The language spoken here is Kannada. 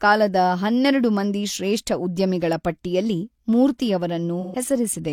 ಕಾಲದ ಹನ್ನೆರಡು ಮಂದಿ ಶ್ರೇಷ್ಠ ಉದ್ಯಮಿಗಳ ಪಟ್ಟಿಯಲ್ಲಿ ಮೂರ್ತಿಯವರನ್ನು ಹೆಸರಿಸಿದೆ.